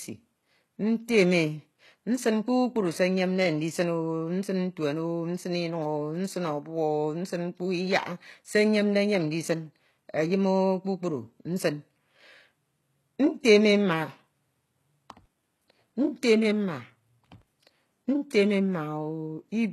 esi netem e nsin kpukpru se nyemde ndisin, nsin ntuen, nsin inun, obu, nsin iyak, se mfande yem ndisin, eyim kpukpru nsin, nteme mma- o ibid,